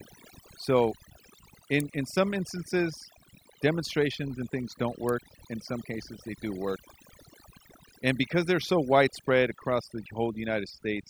So, in in some instances, demonstrations and things don't work. In some cases, they do work. And because they're so widespread across the whole United States,